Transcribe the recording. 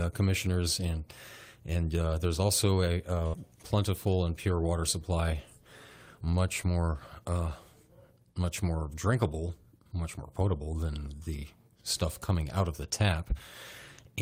uh, commissioners and and uh, there's also a, a, uh, plentiful and pure water supply, much more uh, much more drinkable, much more potable than the stuff coming out of the tap.